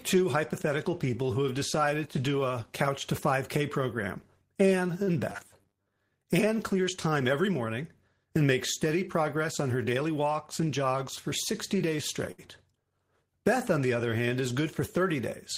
two hypothetical people who have decided to do a Couch to 5K program Anne and Beth. Anne clears time every morning and makes steady progress on her daily walks and jogs for 60 days straight. Beth, on the other hand, is good for 30 days,